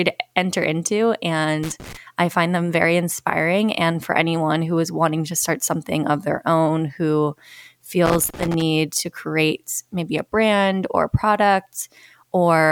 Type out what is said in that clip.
to enter into, and I find them very inspiring. And for anyone who is wanting to start something of their own, who feels the need to create maybe a brand or a product or